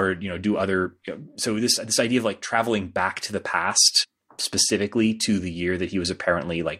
you know do other. You know, so this this idea of like traveling back to the past specifically to the year that he was apparently like